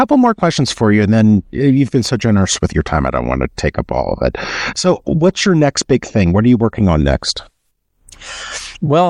couple more questions for you, and then eh, you've been so generous with your time. I don't want to take up all of it. So, what's your next big thing? What are you working on next? Well,